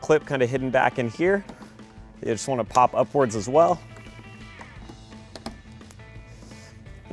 clip kind of hidden back in here. You just want to pop upwards as well.